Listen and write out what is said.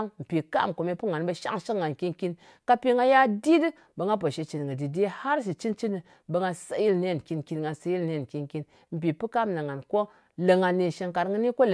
Mpì kam kòmeye pɨ ngan, ɓe shangshɨk ngàn nkin-kin. Ka pi nga ya dit ɗɨ, ɓe nga pò shitcɨn kɨ dɨde, har shɨ cɨn-cɨnɨ, ɓe nga seyɨl nen nkìn-kin. Nga seyɨl nen nkìn-kin. Mpì pɨ kam ɗa ngan, ko lè ngan nɗin shɨngnkarng kɨni, ko lē